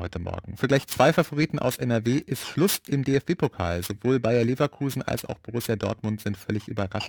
heute Morgen. Für gleich zwei Favoriten aus NRW ist Schluss im DFB-Pokal. Sowohl Bayer Leverkusen als auch Borussia Dortmund sind völlig überraschend